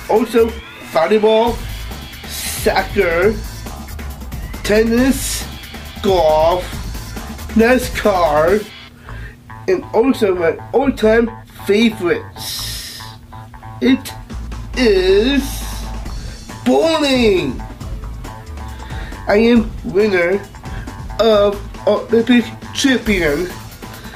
also volleyball, soccer, tennis, golf, NASCAR, and also my all-time favorites. It is bowling. I am winner of Olympic champion